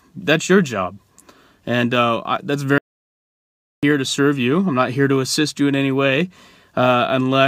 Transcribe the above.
That's your job. And uh, I, that's very here to serve you, I'm not here to assist you in any way. Uh, unless